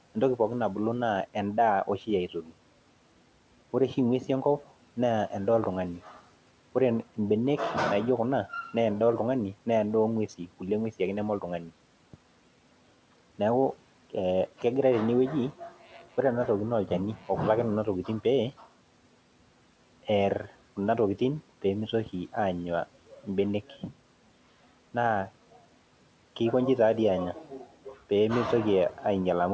entoki muuj nabulu naa endaa oshi yaitoki ore oshi eng'uesi enkop naa endaa oltung'ani ore mbenek naijio Kuna naa endaa oltung'ani naa enda oo ng'uesi kulie ng'uesi ake neme oltung'ani neeku kegira tene wueji ore ele naa olchani okutakini Kuna tokitin pee er Kuna tokitin pee mitoki Anya mbenek naa keikoji anyaa pee mitoki ainyial amu